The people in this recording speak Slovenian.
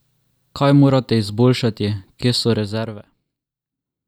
Kaj morate izboljšati, kje so rezerve?